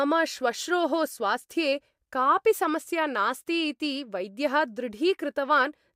मम श्वश्रोः स्वास्थ्ये कापि समस्या नास्ति इति वैद्यः दृढीकृतवान्